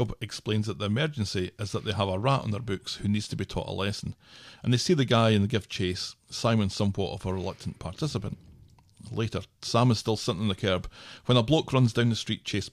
explains that the emergency is that they have a rat on their books who needs to be taught a lesson, and they see the guy and give chase, Simon somewhat of a reluctant participant. Later, Sam is still sitting on the curb when a bloke runs down the street chased